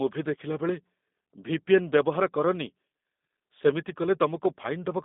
Movie ଦେଖିଲାବେଳେ VPN. ବ୍ୟବହାର କରନି । ସେମିତି କଲେ ତମକୁ ଫାଇନ୍ ଦବାକୁ